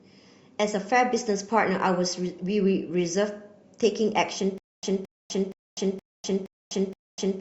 as a fair business partner I was we we reserve taking action